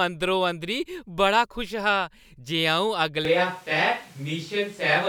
अंदरो-अंदरी बड़ा खुश हा जे अ‘ऊं अगले हफ्तै मिशन सैबन